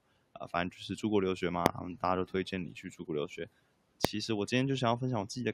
啊，反正就是出国留学嘛，他们大家都推荐你去出国留学。其实我今天就想要分享我自己的